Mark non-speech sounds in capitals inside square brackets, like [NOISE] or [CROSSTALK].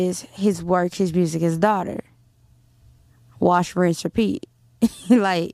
is his work, his music, his daughter. Wash, rinse, repeat. [LAUGHS] like